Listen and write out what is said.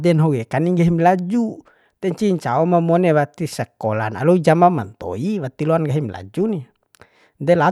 ade nahu ke kani nggahim laju ncihi ncao ma mone wati sakola na alum jaman ma ntoi wati loan nggahi ma laju ni de lao